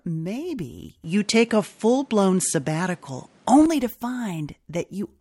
maybe you take a full blown sabbatical only to find that you